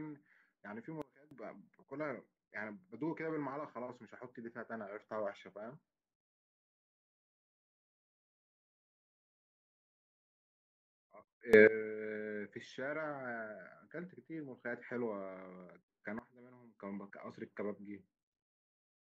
لان يعني في ملوخيات ب- باكلها يعني بدوق كده بالمعلقه خلاص مش هحط دي فيها تاني عرفتها وحشه فاهم آه، في الشارع آه، اكلت كتير ملوخيات حلوه كان واحده منهم كان بك- قصر الكبابجي